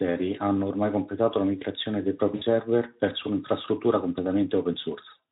Ministeri hanno ormai completato la migrazione dei propri server verso un'infrastruttura completamente open source.